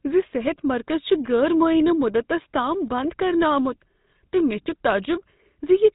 ز صحت مرکز چھ غٲر معینہ مدتس تام بنٛد كرنہٕ آمت تہٕ مے٘ چھ تعجِب زِ یہ